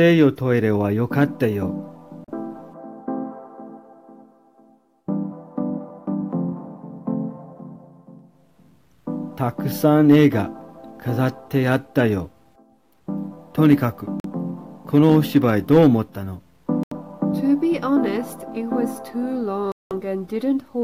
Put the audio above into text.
用トイレは良かったよ。たくさん絵が飾ってあったよ。とにかく、このお芝居どう思ったの ?To be honest, it was too long and didn't hold